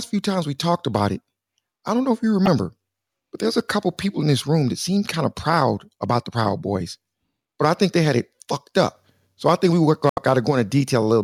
few times we talked about it. I don't know if you remember, but there's a couple people in this room that seemed kind of proud about the Proud Boys, but I think they had it fucked up. So I think we work out, got to go into detail a little